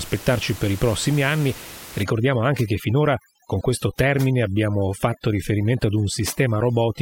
aspettarci per i prossimi anni. Ricordiamo anche che finora con questo termine abbiamo fatto riferimento ad un sistema robotico